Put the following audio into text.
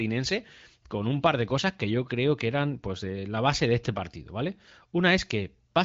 linense con un par de cosas que yo creo que eran pues eh, la base de este partido, ¿vale? Una es que